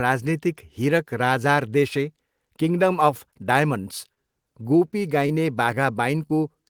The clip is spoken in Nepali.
राजनीतिक Hirak Rajar Deshe, Kingdom of Diamonds, Goopy Gyne Bagha बाइनको